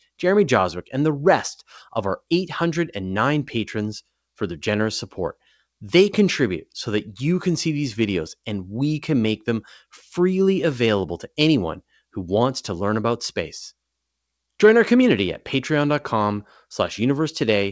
Jeremy Joswick, and the rest of our 809 patrons for their generous support. They contribute so that you can see these videos and we can make them freely available to anyone who wants to learn about space. Join our community at patreon.com slash universe today